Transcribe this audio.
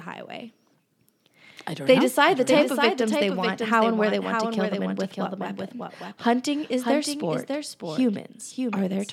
highway? they know. decide the type of victims they want, how and where they want to kill them, and with what weapon. Hunting is their sport. Humans